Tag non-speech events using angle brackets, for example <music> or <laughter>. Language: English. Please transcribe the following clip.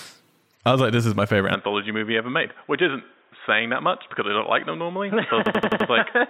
I was like, this is my favorite anthology movie ever made, which isn't saying that much because I don't like them normally. I was like, <laughs>